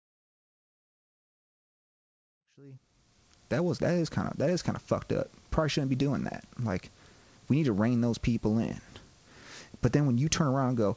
something, I want to be on your side. I'm like, yeah, actually, that was that is kind of that is kind of fucked up. Probably shouldn't be doing that. Like we need to rein those people in. But then when you turn around and go,